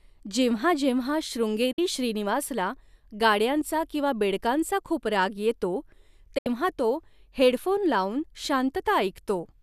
जेव्हा जेव्हा शृंगेरी श्रीनिवासला गाड्यांचा किंवा बेडकांचा खूप राग येतो तेव्हा तो हेडफोन लावून शांतता ऐकतो.